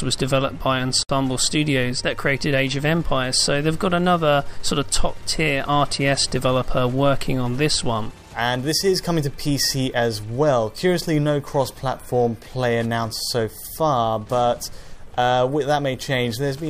was developed by Ensemble Studios that created Age of Empires. So they've got another sort of top tier RTS developer working on this one. And this is coming to PC as well. Curiously, no cross platform play announced so far, but uh, that may change. There's been